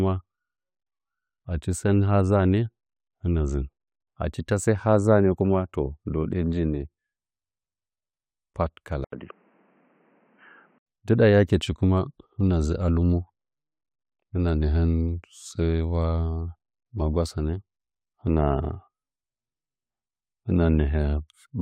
kuma achi sən ha dzaanə nəkuma toh dɨhəɗə njinə pat ka ladi adɨda tada yakechi kuma hɨna zɨ a lɨmo hɨna nəhən səwa nggwa nggwasanə hɨna nəhə